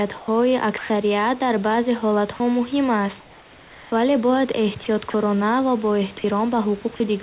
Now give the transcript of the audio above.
манфиатҳои аксарият дар баъзе ҳолатҳо муҳим аст, вале бояд эҳтиёткорона ва бо эҳтиром ба ҳуқуқи